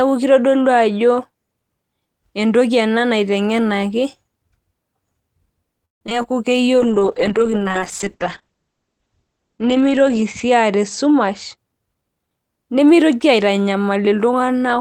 kitodolu ajo, entoki ena naitegenaki. neeku keyiolo entoki naasita. nimitoki sii aata esumash. nemitoki aitanyamal iltunganak